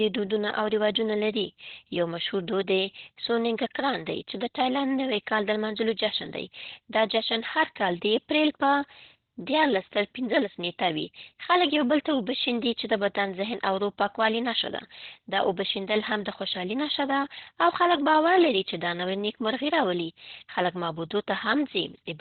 دودونه او رواجونه لري. یو مشهور دود یې سونګکران دی، چې د تایلند نوي کال د لمانځلو جشن دی. دا جشن هر کال د اپرېل په دیارلس تر پنځلس نېټه وي. خلک یو بل ته اوبه شېندي، چې د بدن، ذهن او روح پاکوالي نښه ده. دا اوبو شیندل هم د خوشحالۍ نښه ده، او خلک باور لري چې دا نوې نیکمرغي راولي. خلک معبودو ته هم ځي،